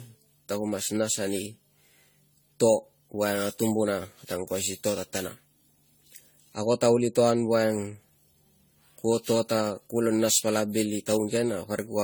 ta ku mas nas ani to voiang a tumbuna katang kuai a to itaun tangiang